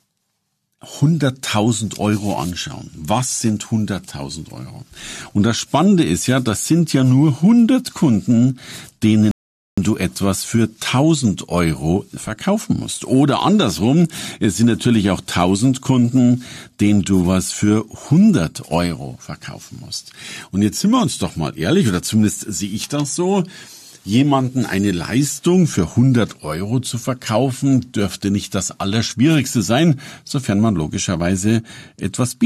100.000 Euro anschauen. Was sind 100.000 Euro? Und das Spannende ist ja, das sind ja nur 100 Kunden, denen du etwas für 1000 Euro verkaufen musst. Oder andersrum, es sind natürlich auch 1000 Kunden, denen du was für 100 Euro verkaufen musst. Und jetzt sind wir uns doch mal ehrlich, oder zumindest sehe ich das so, jemanden eine Leistung für 100 Euro zu verkaufen, dürfte nicht das Allerschwierigste sein, sofern man logischerweise etwas